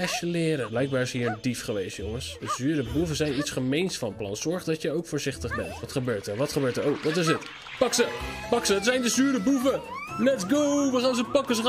Lesje leren. Blijkbaar is hier een dief geweest, jongens. De zure boeven zijn iets gemeens van plan. Zorg dat je ook voorzichtig bent. Wat gebeurt er? Wat gebeurt er? Oh, wat is dit? Pak ze! Pak ze! Het zijn de zure boeven! Let's go! We gaan ze pakken. Ze